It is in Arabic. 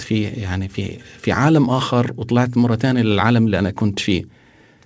في يعني في في عالم اخر وطلعت مره ثانيه للعالم اللي انا كنت فيه.